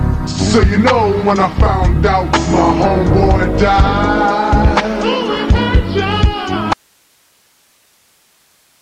so you know when I found out my homeboy died